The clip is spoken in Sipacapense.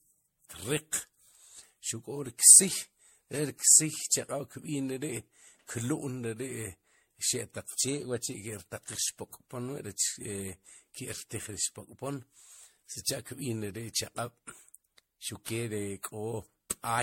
xtriq xuq k'o ri ksiy re ri ksiy chaq'b' kb'in re ri klu'n re ri xe' taq chee wa'ki rtaqij xpok'pom wi' rech e rech ki'rtij ri xpok'pom sicha'kb'iin re ri chaq'ab', xuq kee k'o ri b'aay